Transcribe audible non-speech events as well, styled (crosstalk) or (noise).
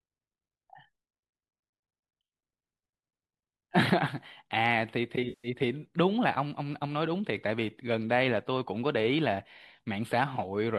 (laughs) à thì thì thì thì đúng là ông ông ông nói đúng thiệt tại vì gần đây là tôi cũng có để ý là mạng xã hội rồi